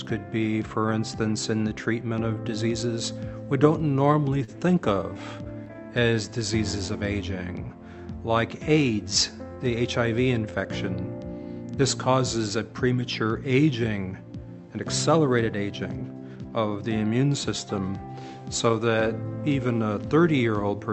could be, for instance, in the treatment of diseases we don't normally think of as diseases of aging, like AIDS, the HIV infection, this causes a premature aging, an accelerated aging of the immune system so that even a 30-year-old